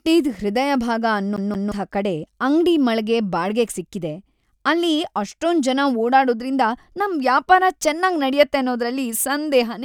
ಸಿಟಿದ್‌ ಹೃದಯಭಾಗ ಅನ್ನೋಂಥ ಕಡೆ ಅಂಗ್ಡಿ ಮಳ್ಗೆ ಬಾಡ್ಗೆಗ್‌ ಸಿಕ್ಕಿದೆ, ಅಲ್ಲಿ ಅಷ್ಟೊಂದ್‌ ಜನ ಓಡಾಡೋದ್ರಿಂದ ನಮ್‌ ವ್ಯಾಪಾರ ಚೆನ್ನಾಗ್‌ ನಡ್ಯತ್ತೆ ಅನ್ನೋದ್ರಲ್ಲಿ ಸಂದೇಹನೇ